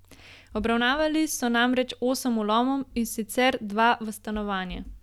Obravnavali so namreč osem vlomov, in sicer dva v stanovanje.